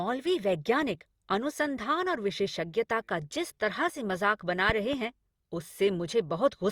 मौलवी वैज्ञानिक अनुसंधान और विशेषज्ञता का जिस तरह से मज़ाक बना रहे हैं, उससे मुझे बहुत